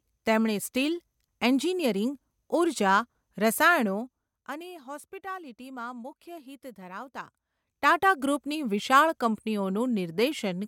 તેમણે steel, engineering, ઉર્જા, રસાયણો અને હોસ્પિટાલિટીમાં મુખ્ય હિત ધરાવતા ટાટા ગ્રૂપની વિશાળ કંપનીઓનું નિર્દેશન